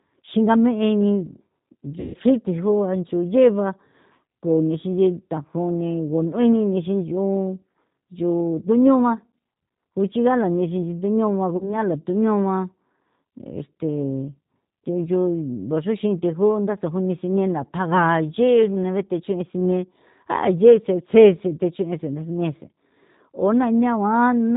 xinga me'e ni ncho chrui tekjua ncho nche ba ko nixi nchi ndajon ni gu nui'i ni nixi nch'on nyo thuño ba uchigala nixi thuño ba la tuño ba este thuncho baxrexin the jon dasajune sinena tjaga ye nebe the chue'e sine a yee se tse sethechu'e sene nese o na niaoa na